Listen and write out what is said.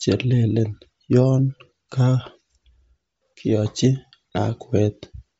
che lelen yon kakeachi lakwet